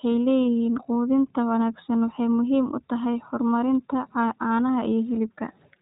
waxay yiraahdeen quudinta wanaagsani waxay muhiim u tahay horumarinta caanaha iyo hilibka.